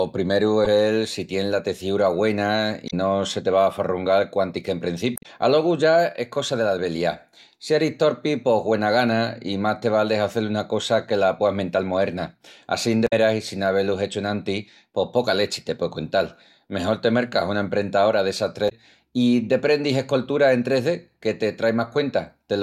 primeru vel si tien la teciúra güena i no se te va a farrungal quantis qu'emprencipis. Alogu ya es cosa dela albeliá. Si eris torpi pos güena gana i más te val de hazel una cosa que la pueas mental moerna. Assín de primeras i sin avé-lu hechu enantis pos poca lechi te pueu cuental. Mejol te mercas una emprentaora d'essas 3D i deprendis escoltura en 3D que te trai más cuenta, te lo